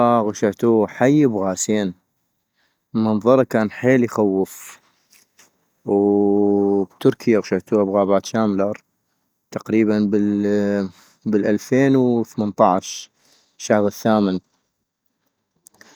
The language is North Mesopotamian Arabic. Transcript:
غشعتو حي بغاسين! منظرا كان حيل يخوف - وبتركيا اغشعتوها بغابات شاملر ، تقريبا بالالفين وثمنطعش شهغ الثامن -